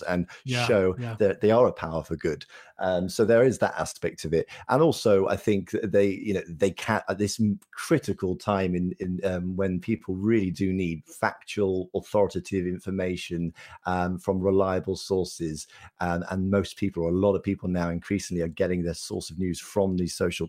and yeah, show yeah. that they are a power for good um, so there is that aspect of it and also i think they you know they can at this critical time in, in um, when people really do need factual authoritative information um, from reliable sources um, and most people, or a lot of people now increasingly are getting their source of news from these social